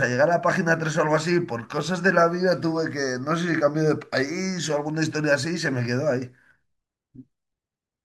sea, llegar a la página 3 o algo así, por cosas de la vida tuve que, no sé si cambio de país o alguna historia así, y se me quedó ahí.